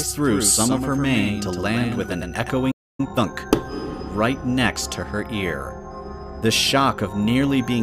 through some of her mane to land with an echoing thunk right next to her ear. The shock of nearly being